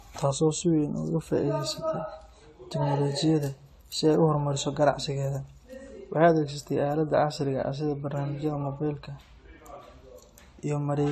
taas oo si weyn uga faa’iideysatay teknolojiyadda si ay u horumariso ganacsigeeda. Waxay adeegsatay aaladaha casriga ah sida barnaamijyada moobilka iyo